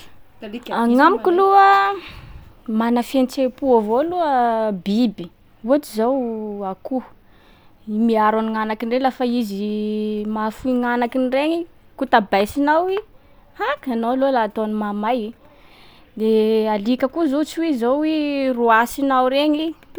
Agnamiko aloha a, mana fihetsem-po avao aloha biby. Ohatsy zao akoho, miaro agn'agnakiny reny lafa izy mahafoy gn'agnakiny regny, kotabaisinao i, ha! ka anao aloha la ataony mahamay. De alika koa zao ohatsy hoe zao hoe roasinao regny,